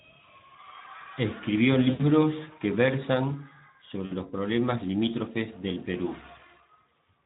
Escribió libros que versan sobre los problemas limítrofes del Perú.